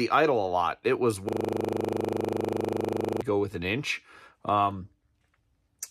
the idle a lot. It was way I'd go with an inch. Um,